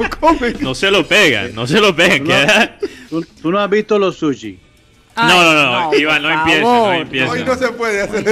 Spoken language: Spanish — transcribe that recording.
come. No se lo pegan, no se lo pegan. ¿Tú no, has visto los sushi? no, no, no, no, Iván, no empieces. no Hoy no se puede hacer